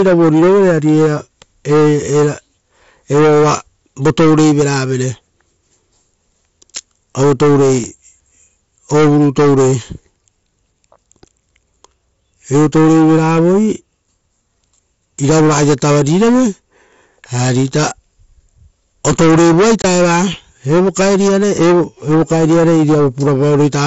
oira sipoavere ari evoava votourei veravere. Evotourei veravoi, ra vosa iravuita tavarivere ari otoureivuaita evarei. Eisi raga re iriavuita